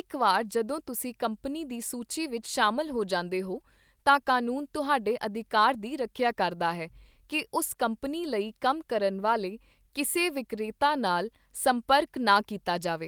ਇੱਕ ਵਾਰ ਜਦੋਂ ਤੁਸੀਂ ਕੰਪਨੀ ਦੀ ਸੂਚੀ ਵਿੱਚ ਸ਼ਾਮਲ ਹੋ ਜਾਂਦੇ ਹੋ, ਤਾਂ ਕਾਨੂੰਨ ਤੁਹਾਡੇ ਅਧਿਕਾਰ ਦੀ ਰੱਖਿਆ ਕਰਦਾ ਹੈ ਕਿ ਉਸ ਕੰਪਨੀ ਲਈ ਕੰਮ ਕਰਨ ਵਾਲੇ ਕਿਸੇ ਵਿਕਰੇਤਾ ਨਾਲ ਸੰਪਰਕ ਨਾ ਕੀਤਾ ਜਾਵੇ।